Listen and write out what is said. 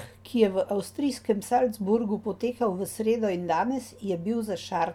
ki je v avstrijskem Salzburgu potekal v sredo in danes, je bil za Šarca